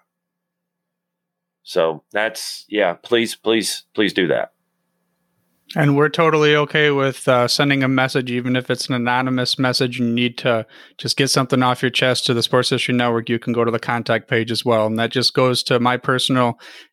so that's, yeah, please, please, please do that. And we're totally okay with uh, sending a message, even if it's an anonymous message. You need to just get something off your chest to the Sports History Network. You can go to the contact page as well, and that just goes to my personal